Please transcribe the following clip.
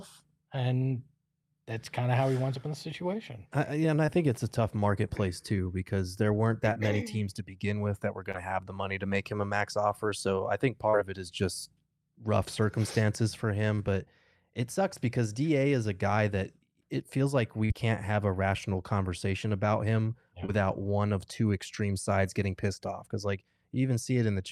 and that's kind of how he winds up in the situation. Uh, yeah, and I think it's a tough marketplace too because there weren't that many teams to begin with that were going to have the money to make him a max offer. So I think part of it is just rough circumstances for him, but it sucks because DA is a guy that it feels like we can't have a rational conversation about him yeah. without one of two extreme sides getting pissed off. Because like you even see it in the